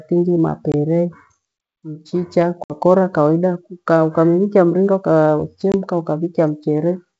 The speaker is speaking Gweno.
tingi mapere. mchicha, kwakora kawaida ukamivikia mringa ukachemka ukaukia mchere